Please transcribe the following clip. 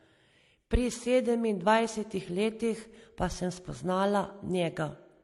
pri sedemindvajsetih letih pa sem spoznala njega.